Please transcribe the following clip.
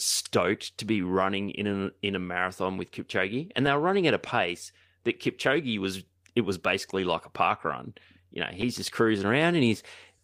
stoked to be running in an in a marathon with Kipchoge, and they were running at a pace that Kipchoge was. It was basically like a park run you know, he's just cruising around and he's